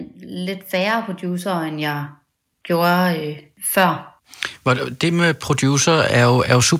lidt færre producer, end jeg gjorde øh, før. Det med producer er jo, er jo super